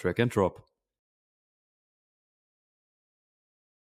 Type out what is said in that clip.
drag and drop.